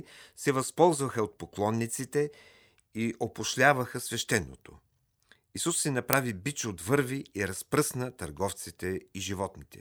се възползваха от поклонниците и опошляваха свещеното. Исус си направи бич от върви и разпръсна търговците и животните.